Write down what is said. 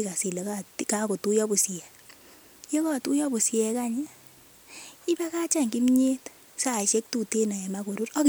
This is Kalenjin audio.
igas ile kokotuyo bushek yekotuyo bushek any ii ibakach any kimiet saishek tuten akikany korur ak